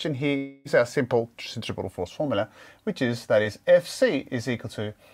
here is our simple centripetal force formula, which is that is Fc is equal to